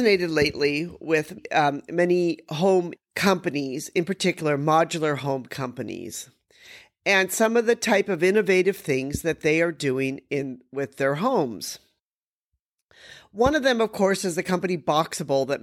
lately with um, many home companies, in particular modular home companies, and some of the type of innovative things that they are doing in with their homes. One of them, of course, is the company Boxable that